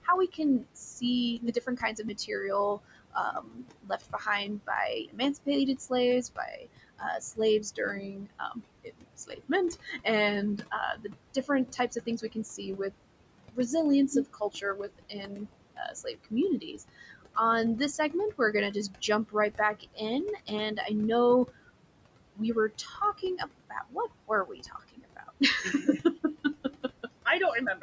how we can see the different kinds of material um, left behind by emancipated slaves, by uh, slaves during um, enslavement, and uh, the different types of things we can see with resilience of culture within uh, slave communities. On this segment, we're going to just jump right back in. And I know we were talking about what were we talking about? I don't remember.